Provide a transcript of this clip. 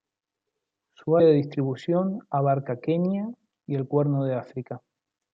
Su de distribución abarca Kenia y el cuerno de África.